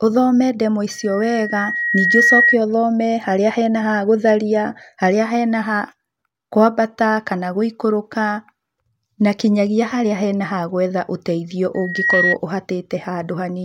Ũthome ndemwa icio wega, ningĩ ũcoke ũthome harĩa hena ha gũtharia, harĩa hena ha kwambata kana gũikũruka, na kinyagĩa harĩa hena ha gwetha ũteithio ũngĩkorwo ũhatĩte handũ hanini.